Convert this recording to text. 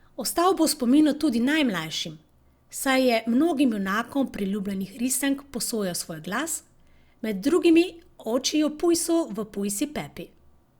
Ostal bo v spominu tudi najmlajšim, saj je mnogim junakom priljubljenih risank posojal svoj glas, med drugimi očiju pujsu v Pujsi Pepi.